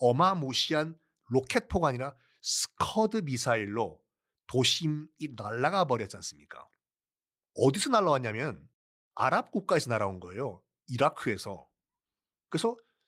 어마무시한 로켓포가 아니라 스커드 미사일로 도심이 날아가 버렸지 않습니까? 어디서 날아왔냐면 아랍 국가에서 날아온 거예요. 이라크에서. 그래서